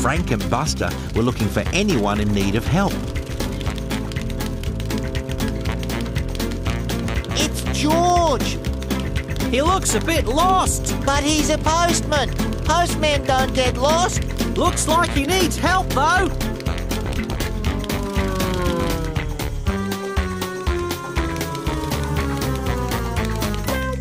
Frank and Buster were looking for anyone in need of help. It's George! He looks a bit lost. But he's a postman. Postmen don't get lost. Looks like he needs help, though.